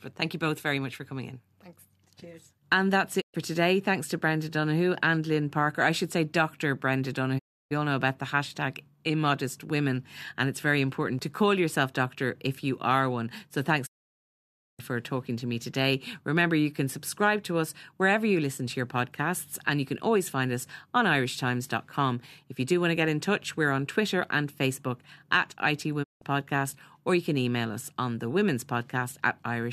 But thank you both very much for coming in. Thanks. Cheers. And that's for today. Thanks to Brenda Donohue and Lynne Parker. I should say Dr. Brenda Donohue, all know about the hashtag immodest women. And it's very important to call yourself doctor if you are one. So thanks for talking to me today. Remember, you can subscribe to us wherever you listen to your podcasts, and you can always find us on irishtimes.com. If you do want to get in touch, we're on Twitter and Facebook at IT Women's Podcast. Or you can email us on the women's podcast at